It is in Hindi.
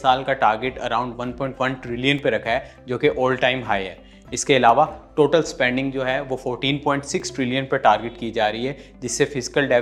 साल का टारगेट अराउंड 1.1 ट्रिलियन पे रखा है जो कि ऑल टाइम हाई है इसके अलावा टोटल स्पेंडिंग जो है वो 14.6 ट्रिलियन पर टारगेट की जा रही है जिससे फिजिकल